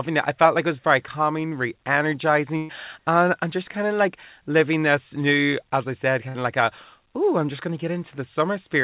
it. I felt like it was very calming, re energizing, and just kind of like living this new, as I said, kind of like a, oh, I'm just going to get into the summer spirit